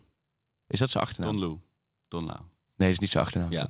Is dat zijn achterna Don Lou. Don Lau. Nee, dat is niet zijn achternaam. Ja,